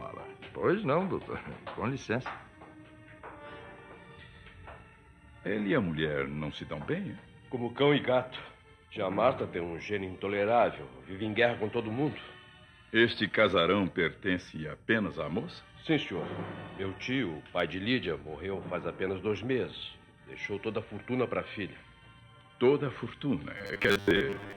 chamá-la. Pois não, doutor. Com licença. Ele e a mulher não se dão bem? Como cão e gato. Tia Marta tem um gênio intolerável. Vive em guerra com todo mundo. Este casarão pertence apenas à moça? Sim, senhor. Meu tio, pai de Lídia, morreu faz apenas dois meses. Deixou toda a fortuna para a filha. Toda a fortuna? É, quer dizer.